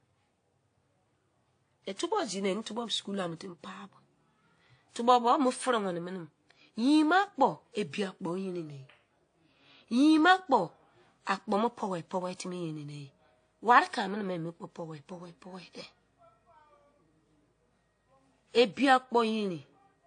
Etubo zide ene tubo me schoola mu timi pai, tubo bo me fere wene me, yein ma kpo ebi akpo yerine. Yein ma kpo, akpo me puwei puwei timi yerine, ware ka mene mi kpo, puwei, puwei ke yerine ebi akpo yerin,